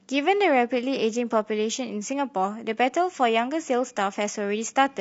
given the rapidly ageing population in Singapore the battle for younger sales staff has already started